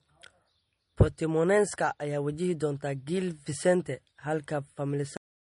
Portimonenska ayaa wajihi doonta Gil Vicente halka Famalicao